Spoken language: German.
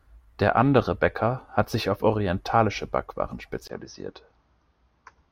Der andere Bäcker hat sich auf orientalische Backwaren spezialisiert.